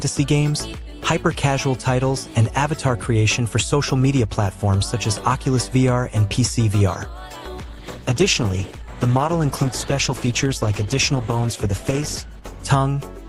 fantasy games, hyper-casual titles, and avatar creation for social media platforms such as Oculus VR and PC VR. Additionally, the model includes special features like additional bones for the face, tongue,